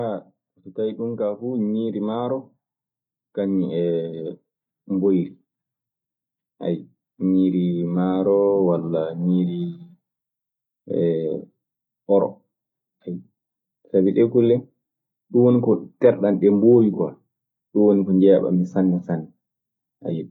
so tawii ɗun kaa fuu ñiiri maaro kañun e mboyri. ñiiri maaro walla ñiiri eeh oro ayyo, sabi ɗee kulle ɗun woni ko terɗe an ɗee ngoowi kwa. Ɗun woni ko njeeɓamii sanne sanne ayoo.